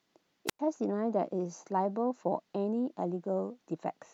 has denied that IT is liable for any A legal defects